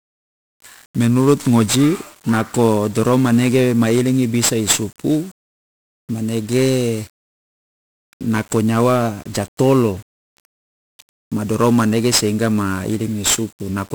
Menurut ngoji nako dorom manege ma idingi bisa i supu manege nako nyawa ja tolo, ma dorom manege sehingga ma iding i supu, nako